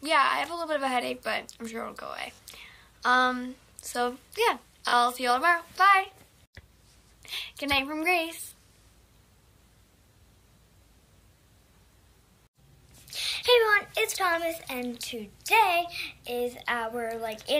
yeah, I have a little bit of a headache, but I'm sure it'll go away. Um, so yeah, I'll see you all tomorrow. Bye. Good night from Grace. it's Thomas and today is our like